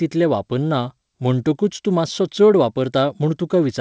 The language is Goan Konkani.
तितले वापरना, म्हणटकूच तूं मातसो चड वापरता म्हूण तुका